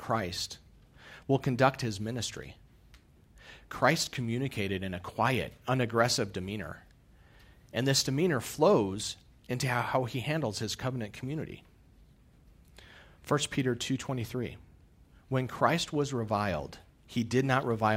Christ will conduct his ministry. Christ communicated in a quiet, unaggressive demeanor, and this demeanor flows into how he handles his covenant community. 1 Peter 2:23 When Christ was reviled, he did not revile